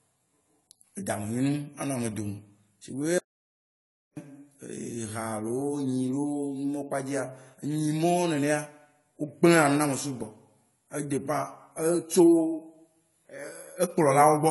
Eda me nyi nu anɔ ame dome oo. Sigbe be ehã alo nyi loo, numawo kpata kpadzia, enyi mawó nenea wó gblea nu na ame sugbɔ. E dépend. E tso ekplɔ la wò gbɔ.